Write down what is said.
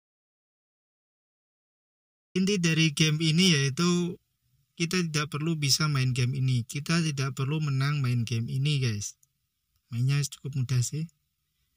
Jadi, inti dari game ini yaitu kita tidak perlu bisa main game ini. Kita tidak perlu menang main game ini, guys. Mainnya cukup mudah sih